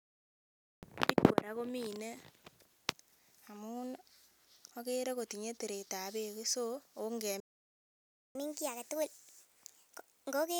kora komine amun okere kotinye teret ab beek ih so ako ngemin kiy aketugul ngot